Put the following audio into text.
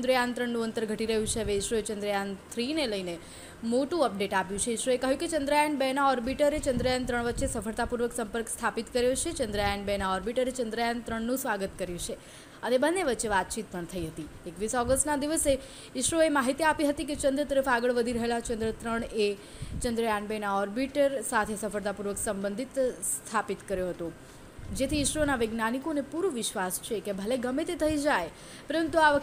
ચંદ્રયાન ત્રણનું અંતર ઘટી રહ્યું છે હવે ઇસરોએ ચંદ્રયાન થ્રીને લઈને મોટું અપડેટ આપ્યું છે ઇસરોએ કહ્યું કે ચંદ્રયાન બેના ઓર્બિટરે ચંદ્રયાન ત્રણ વચ્ચે સફળતાપૂર્વક સંપર્ક સ્થાપિત કર્યો છે ચંદ્રયાન બેના ઓર્બિટરે ચંદ્રયાન ત્રણનું સ્વાગત કર્યું છે અને બંને વચ્ચે વાતચીત પણ થઈ હતી એકવીસ ઓગસ્ટના દિવસે ઇસરોએ માહિતી આપી હતી કે ચંદ્ર તરફ આગળ વધી રહેલા ચંદ્ર ત્રણ એ ચંદ્રયાન બેના ઓર્બિટર સાથે સફળતાપૂર્વક સંબંધિત સ્થાપિત કર્યો હતો જેથી ઇસરોના વૈજ્ઞાનિકોને પૂરો વિશ્વાસ છે કે ભલે ગમે તે થઈ જાય પરંતુ આ